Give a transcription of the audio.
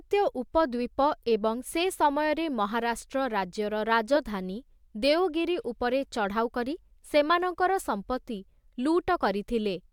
ଉପଦ୍ୱୀପ, ଏବଂ ସେ ସମୟରେ ମହାରାଷ୍ଟ୍ର ରାଜ୍ୟର ରାଜଧାନୀ, ଦେଓଗିରି, ଉପରେ ଚଢ଼ଉ କରି ସେମାନଙ୍କର ସମ୍ପତ୍ତି ଲୁଟ କରିଥିଲେ ।